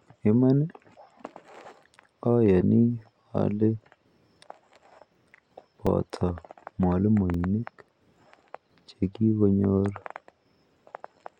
iman ayeni ale boto mwalimuinik chekikonyor